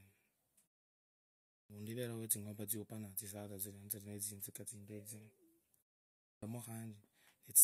avundu everewu wetsing’ombe tsipananga tsisatsa tsino neyiremo khandi